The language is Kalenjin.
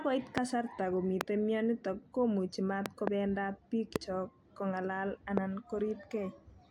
kakoit kasarta komite mionitok komuchi matkobendat bichotok, kong'alal anan koripkei